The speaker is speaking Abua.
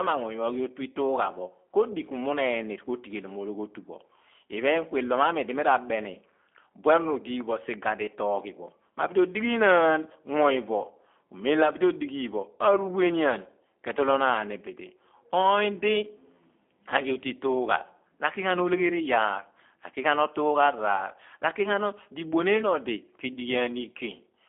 ibaamanmuny pho oghi otu ituugha pho kodikumun eeniir kuotigheee ologho otu pho i phen ku iloọm mạ mi di mi ra benị buẹn odighi bọ sighadatooghi phọ abidi oḏi ghi naạn ghan muny pho, mem loọr abidi odighi i phen phọ aruwehnian. Ketolo naan ni bidi. Ony di aghi otu ituugha kakighan olegheri iyaạr, otuugh araar r'ạ kighan di iḏueeneen odi ke ḏighiaani igey.